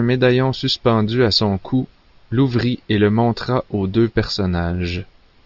médaillon suspendu à son cou, l'ouvrit et le montra aux deux personnages.